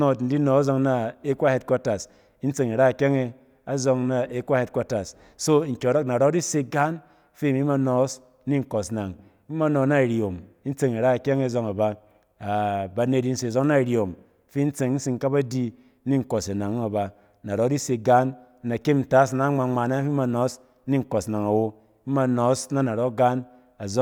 north in di nↄ zↄng na ecwa headquaters in tseng ira ikyɛng e azↄng na ecwa headquaters. So nkyↄrↄk, narↄ di se gaan fi imi ma nↄↄs ni nkↄs nang. Ima nↄ na riyom in tseng ira ikyɛng e zↄng aba. A-banet in se zↄng na riyom fi in tseng in tsin ka ba di ni nkↄs e nang aba. Narↄ di se gaan in da kyem in tas ina ngma-ngma nayↄng fi ima nↄↄs ni nkↄs nang awo. Ima nↄↄs na narↄ gaan